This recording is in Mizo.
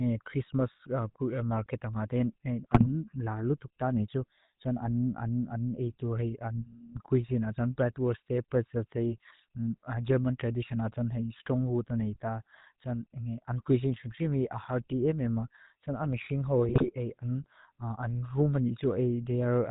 christmas market anga de, an larlu tukta ni tʃon, an eitur he, an cuisine a tʃon, bratwurst de, pretzel de, a dʒerman tradition a tʃon he, stronghold an heita, tʃon an cuisine tʃom tʃimi, a hearty e meam a, tʃon an mi singho he, an rumani tʃu e, they are